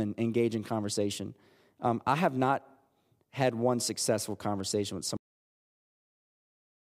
and engage in conversation. Um, I have not had one successful conversation with someone